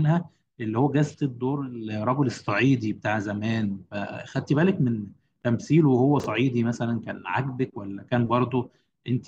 منها اللي هو جسد دور الرجل الصعيدي بتاع زمان فخدتي بالك من تمثيله وهو صعيدي مثلا كان عاجبك ولا كان برضو انت